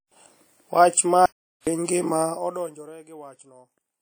Wach mar piny ngima odonjore gi wachno